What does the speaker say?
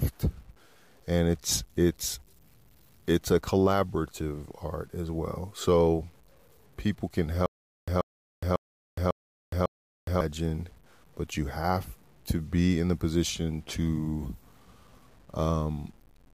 and it's it's it's a collaborative art as well so people can help imagine, but you have to be in the position to um